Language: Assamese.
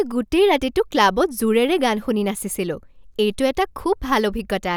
গোটেই ৰাতিটো ক্লাবত জোৰেৰে গান শুনি নাচিছিলোঁ। এইটো এটা খুব ভাল অভিজ্ঞতা